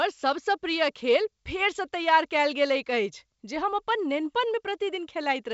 सबसँ प्रिय खेल फेरसँ तैआर कयल गेलैक अछि जे हम अपन नेनपनमे प्रतिदिन खेलाइत